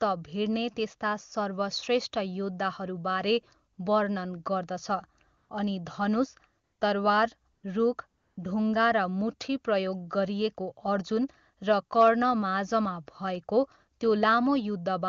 भिड्ने त्यस्ता सर्वश्रेष्ठ योद्धाहरूबारे वर्णन गर्दछ अनि धनुष, तरवार, रुख, ढुङ्गा र मुट्ठी प्रयोग गरिएको अर्जुन र कर्णमाझमा भएको त्यो लामो युद्धबारे